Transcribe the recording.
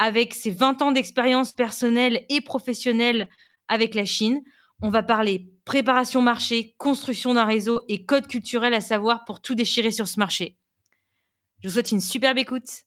avec ses 20 ans d'expérience personnelle et professionnelle avec la Chine. On va parler préparation marché, construction d'un réseau et code culturel à savoir pour tout déchirer sur ce marché. Je vous souhaite une superbe écoute.